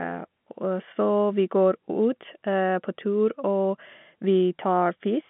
Og så vi går ut på tur, og vi tar fisk.